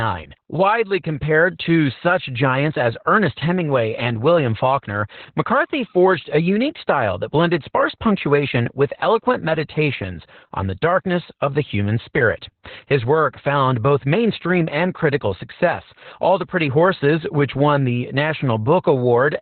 Widely compared to such giants as Ernest Hemingway and William Faulkner, McCarthy forged a unique style that blended sparse punctuation with eloquent meditations on the darkness of the human spirit. His work found both mainstream and critical success. All the Pretty Horses, which won the National Book Award,